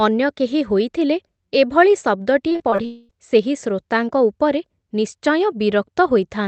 ଅନ୍ୟ କେହି ହୋଇଥିଲେ, ଏଭଳି ଶବ୍ଦଟିଏ ପଢ଼ି, ସେହି ଶ୍ରୋତାଙ୍କ ଉପରେ ନିଶ୍ଚୟଁ ବିରକ୍ତ ହୋଇଥାନ୍ତା